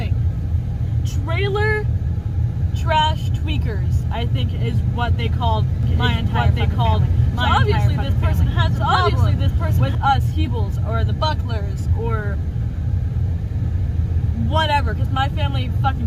thing. Trailer trash tweakers, I think is what they called my entire fucking family. So obviously this person has a problem with us Hebles or the Bucklers or whatever, because my family fucking